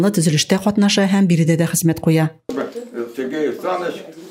төзелештә катнаша һәм биредә дә хезмәт куя